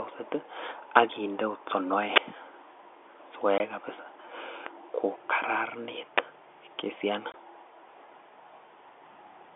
saoset tii ak kinde ot sonoek sikoyai kabisa ko kararanit kisyani.